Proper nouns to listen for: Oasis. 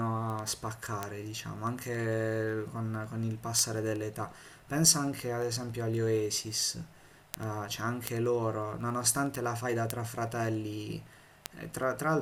a spaccare, diciamo, anche con, con il passare dell'età. Pensa anche ad esempio agli Oasis, eh, cioè anche loro, nonostante la faida tra fratelli, eh, tra, tra